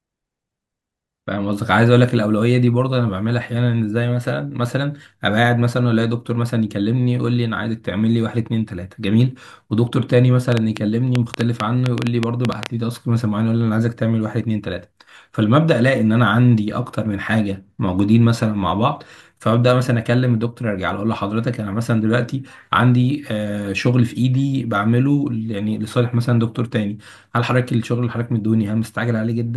فاهم قصدك عايز اقول لك الاولويه دي برضه انا بعملها احيانا ازاي مثلا مثلا ابقى قاعد مثلا الاقي دكتور مثلا يكلمني يقول لي انا عايزك تعمل لي واحد اتنين تلاته جميل ودكتور تاني مثلا يكلمني مختلف عنه يقول لي برضه بعت لي تاسك مثلا معين يقول لي انا عايزك تعمل واحد اتنين تلاته فالمبدا الاقي ان انا عندي اكتر من حاجه موجودين مثلا مع بعض فابدا مثلا اكلم الدكتور ارجع له اقول له حضرتك انا مثلا دلوقتي عندي آه، شغل في ايدي بعمله يعني لصالح مثلا دكتور تاني هل حضرتك الشغل اللي حضرتك مديهوني هل مستعجل عليه جدا